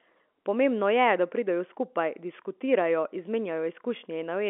Pomembno je, da pridejo skupaj, diskutirajo, izmenjajo izkušnje in